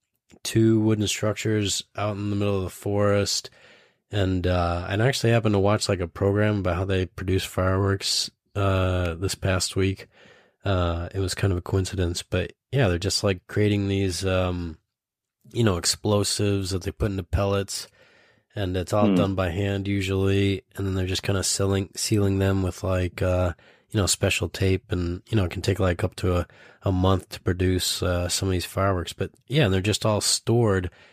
two wooden structures out in the middle of the forest. And uh, and I actually happened to watch like a program about how they produce fireworks uh, this past week. Uh, it was kind of a coincidence, but yeah, they're just like creating these, um, you know, explosives that they put into pellets and it's all mm. done by hand usually. And then they're just kind of sealing, sealing them with like, uh, you know, special tape and, you know, it can take like up to a, a month to produce, uh, some of these fireworks. But yeah, and they're just all stored